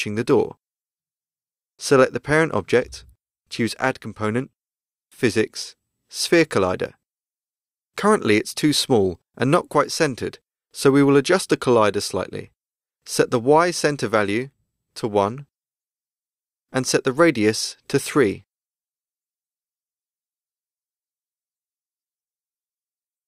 the door. Select the parent object, choose Add Component, Physics, Sphere Collider. Currently it's too small and not quite centered, so we will adjust the collider slightly. Set the Y center value to 1 and set the radius to 3.